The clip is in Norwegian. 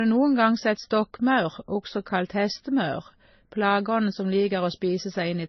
noen gang sett stokkmaur, også kalt hestemaur, plageånden som liker å spise seg inn i